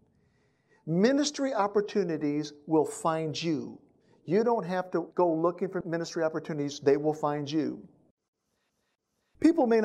Ministry opportunities will find you. You don't have to go looking for ministry opportunities, they will find you. People may